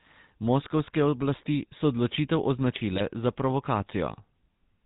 Moskovske oblasti so odločitev označile za provokacijo.